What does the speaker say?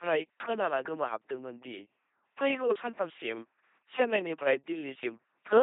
खोनाना गोमोहाबदोंमोन दि फैगौ सानथामसिम चेन्नाईनिफ्राय दिल्लीसिम